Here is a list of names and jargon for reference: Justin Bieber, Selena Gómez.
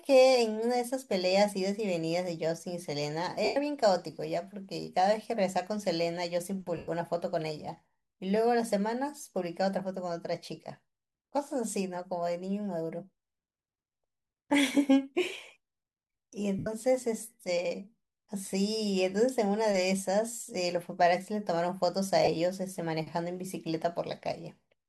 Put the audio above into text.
que en una de esas peleas, idas y venidas de Justin y Selena, era bien caótico ya, porque cada vez que regresaba con Selena, Justin publicó una foto con ella. Y luego a las semanas publicaba otra foto con otra chica. Cosas así, ¿no? Como de niño inmaduro. Y entonces, este, sí, entonces en una de esas, eh, los paparazzi le tomaron fotos a ellos, este, manejando en bicicleta por la calle.